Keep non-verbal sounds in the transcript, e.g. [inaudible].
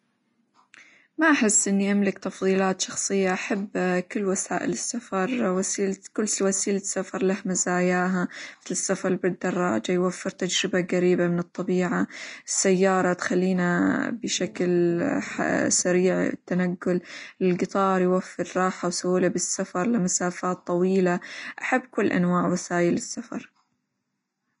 ما أحس إني أملك تفظيلات شخصية، أحب كل وسائل السفر -وسي- كل وسيلة سفر له مزاياها مثل: السفر بالدراجة يوفر تجربة قريبة من الطبيعة، السيارة تخلينا [hesitation] بشكل [hesitation] سريع التنقل، القطار يوفر راحة، وسهولة بالسفر لمسافات طويلة، أحب كل أنواع وسايل السفر.